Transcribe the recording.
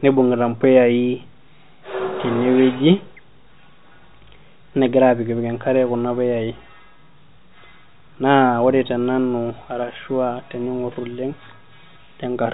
nimbung'ita mpuyai tene wueji, negira aapikipik enkare kuna puyai.na ore tenanu arashu aa tening'or oleng tenkariyiano